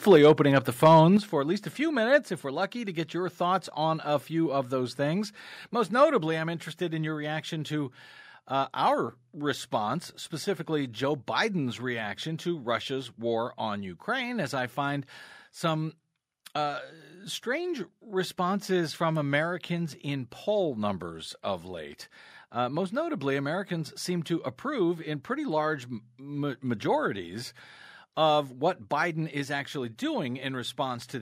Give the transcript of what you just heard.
hopefully opening up the phones for at least a few minutes, if we're lucky, to get your thoughts on a few of those things. Most notably, I'm interested in your reaction to uh, our response, specifically Joe Biden's reaction to Russia's war on Ukraine, as I find some uh, strange responses from Americans in poll numbers of late. Uh, most notably, Americans seem to approve in pretty large m- majorities of what Biden is actually doing in response to